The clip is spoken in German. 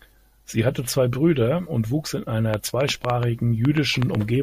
Sie hatte zwei Brüder und wuchs in einer zweisprachigen jüdischen Umgebung